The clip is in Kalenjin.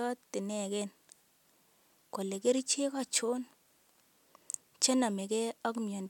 inegen kole kerichek achon che nomege ak miando